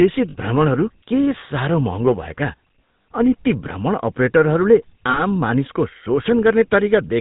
भ्रमणहरू के साह्रो महङ्गो भएका अनि ती भ्रमण अपरेटरहरूले आम मानिसको शोषण गर्ने तरिका